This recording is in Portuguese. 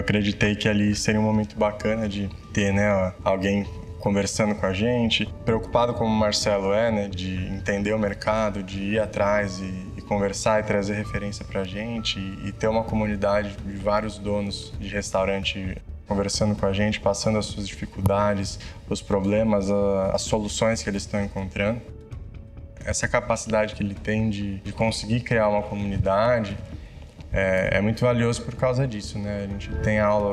acreditei que ali seria um momento bacana de ter, né, alguém conversando com a gente, preocupado como o Marcelo é, né, de entender o mercado, de ir atrás e, e conversar e trazer referência para a gente e, e ter uma comunidade de vários donos de restaurante conversando com a gente, passando as suas dificuldades, os problemas, a, as soluções que eles estão encontrando essa capacidade que ele tem de, de conseguir criar uma comunidade é, é, muito valioso por causa disso, né? A gente tem aulas